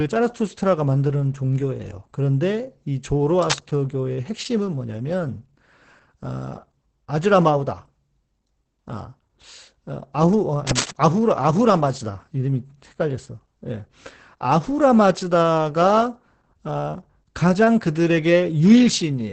짜라투스트라가 만드는 종교예요. 그런데 이 조로아스터교의 핵심은 뭐냐면 아, 아즈라마우다. 아, 아 아후 어, 음, 아후라 아후라마즈다 이름이 헷갈렸어. 예. 아후라마즈다가 아, 가장 그들에게 유일 신이에요.